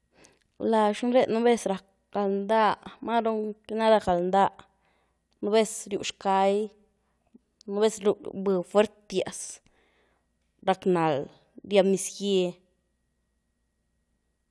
Laxnu ré’ nú vez rack galndáh, máru náh rack galndáh, núh vez ryw xkay, nú vez ryw vëh fuertias, rack-nald, riëb niz-gye.